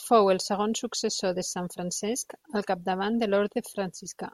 fou el segon successor de sant Francesc al capdavant de l'orde franciscà.